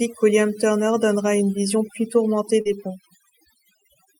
William Turner donnera une vision plus tourmentée des ponts.